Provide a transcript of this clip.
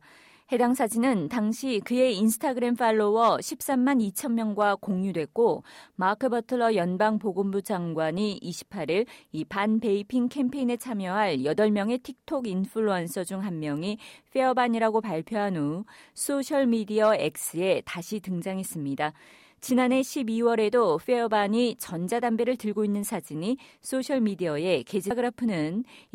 해당 사진은 당시 그의 인스타그램 팔로워 13만 2천 명과 공유됐고 마크 버틀러 연방 보건부 장관이 28일 이 반베이핑 캠페인에 참여할 8명의 틱톡 인플루언서 중 한 명이 페어반이라고 발표한 후 소셜 미디어 X에 다시 등장했습니다. 지난해 12월에도 페어반이 전자담배를 들고 있는 사진이 소셜 미디어에 게재된 텔라그라프는